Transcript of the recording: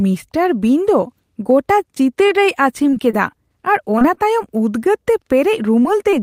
mister Bean ᱫᱚ ᱜᱚᱴᱟ ᱪᱤᱛᱟᱹᱨ ᱨᱮᱭ ᱟᱹᱪᱷᱤᱢ ᱠᱮᱫᱟ ᱟᱨ ᱚᱱᱟ ᱛᱟᱭᱚᱢ ᱩᱫᱜᱟᱹᱨᱛᱮ ᱯᱮᱨᱮᱡ ᱨᱩᱢᱟᱹᱞ ᱛᱮᱭ